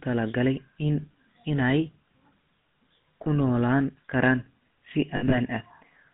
talagalay in inay ku noo laan karaan si ammaan ah.